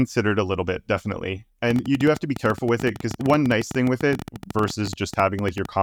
considered a little bit, definitely. And you do have to be careful with it because one nice thing with it versus just having like your comma